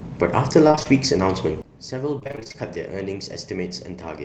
but after last week's announcement several banks cut their earnings estimates and targets